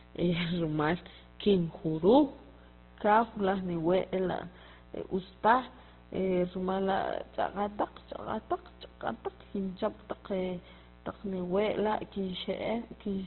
er maal kinjuruuj kawuj laj niwee' ela' us taaj rimal la ch'aqataq ch'aqataq ch'aqataq kin chap taq niwee' la kin xeej kin